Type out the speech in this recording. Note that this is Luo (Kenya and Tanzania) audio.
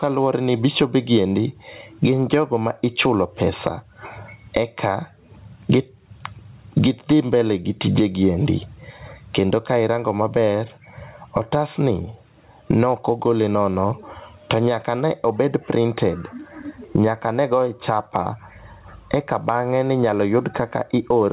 kaluwore ni bishobe gi endi gin jogo ma ichulo pesa eka gi eka gidhi mbele gitije gi endi. Kendo ka irango maber, otasni nokogole nono to nyaka ne obed printed, nyaka ne goye chapa eka bang'e ninyalo yudo kaka iore